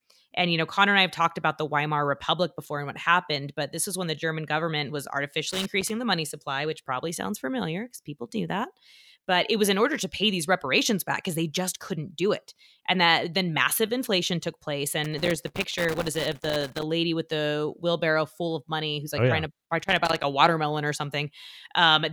And you know, Connor and I have talked about the Weimar Republic before and what happened, but this is when the German government was artificially increasing the money supply, which probably sounds familiar because people do that but it was in order to pay these reparations back because they just couldn't do it and that then massive inflation took place and there's the picture what is it of the the lady with the wheelbarrow full of money who's like oh, trying yeah. to trying to buy like a watermelon or something um